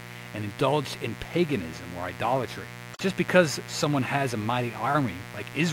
and indulged in paganism or idolatry. just because someone has a mighty army like